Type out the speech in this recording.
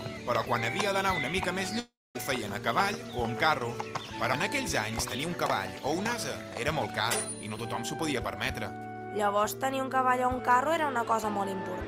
però quan havia d'anar una mica més feien a cavall o en carro. Però en aquells anys tenir un cavall o un asa era molt car i no tothom s'ho podia permetre. Llavors tenir un cavall o un carro era una cosa molt important.